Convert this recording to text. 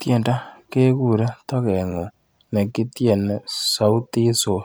Tyendo kekure tokeng'ung nekityeni Sauti Sol.